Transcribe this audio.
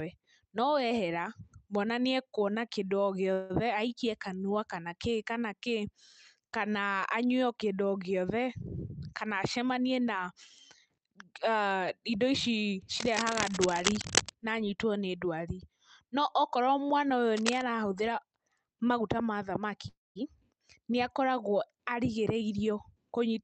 no wehera mwana nĩekuona kĩndũ o gĩothe aikie kanua kana kĩ kana kĩ, kana anyue kĩndũ o gĩothe, kana acemanie na indo ici cirehaga ndwari na anyitwo nĩ ndwari. No akorwo mwana ũyũ nĩarahũthĩra maguta ma thamaki nĩakoragwo arigĩrĩirio kũnyita